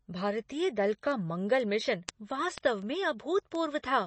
भारतीय दल का मंगल मिशन वास्तव में अभूतपूर्व था!